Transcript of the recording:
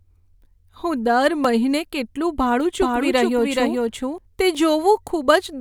હું દર મહિને કેટલું ભાડું ચૂકવી રહ્યો છું તે જોવું ખૂબ જ